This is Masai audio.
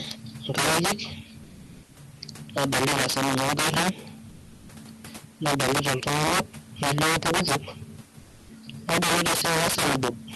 inkajijik, nadolita sininche garrin. Nadolita iltung'anak, nelio oltukutuk. Nadolita sininye sign board